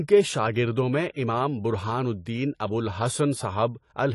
کے شاگردوں میں امام برہان الدین ابو الحسن صاحب